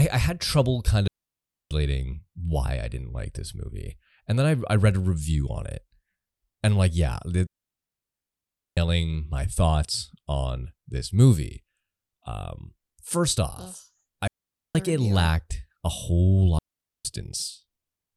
I, I had trouble kind articulating why I didn't like this movie. And then I, I read a review on it. And like, yeah, th- nailing my thoughts on this movie. Um, first off, Ugh. I like it lacked a whole lot substance